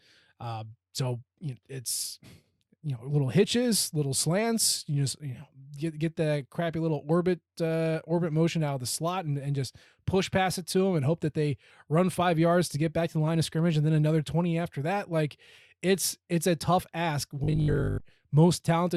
Uh, so you know, it's you know little hitches, little slants. You just you know get get the crappy little orbit uh, orbit motion out of the slot and, and just push past it to them and hope that they run five yards to get back to the line of scrimmage and then another twenty after that. Like it's it's a tough ask when your most talented